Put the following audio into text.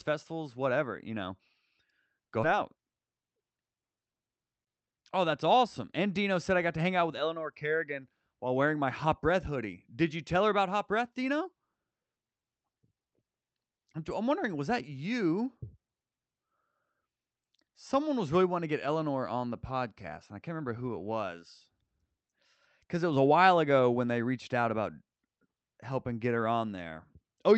festivals, whatever, you know, go out. Oh, that's awesome. And Dino said I got to hang out with Eleanor Kerrigan while wearing my Hot Breath hoodie. Did you tell her about Hot Breath, Dino? I'm, wondering, was that you? Someone was really wanting to get Eleanor on the podcast, and I can't remember who it was. Because it was a while ago when they reached out about helping get her on there. Oh,